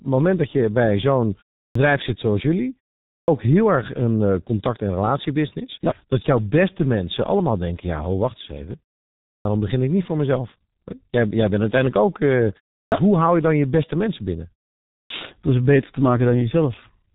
moment dat je bij zo'n bedrijf zit zoals jullie, ook heel erg een eh, contact- en relatiebusiness, dat jouw beste mensen allemaal denken, ja, ho, wacht eens even. Waarom begin ik niet voor mezelf? Jij, jij bent uiteindelijk ook. Eh, dus hoe hou je dan je beste mensen binnen? Door ze beter te maken dan jezelf.